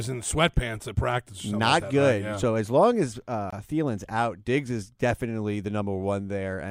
was in sweatpants at practice. Not like good. Yeah. So as long as uh, Thielen's out, Diggs is definitely the number one there,